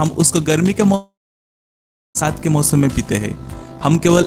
हम उसको गर्मी के बरसात के मौसम में पीते हैं हम केवल